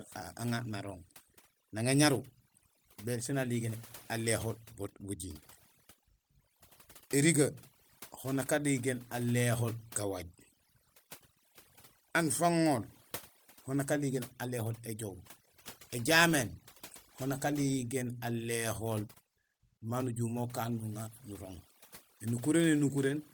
naŋarr narooŋ. Nang éñaru sénaligéén aléhol boot bujing, érigee ho nak aligéén aléhol gawaaj, aan fanahol ho nak aligéén aléhol éjoow, éjaméén ho nak aligéén aléhol ma nujumé ukaan nuŋa nurooŋ. Ēnukuréno énukuréén